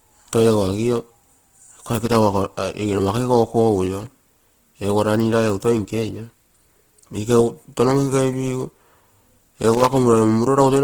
toi egu agio ako aike tagu ege numakuge kokoguio. Egu araninai egu toi nkeio. Iko egu tono nke nkei pigu egu ako roi munare mun muruorogu